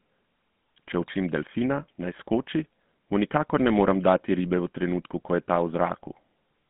Če učim delfina, naj skoči, mu nikakor ne morem dati ribe v trenutku, ko je ta v zraku.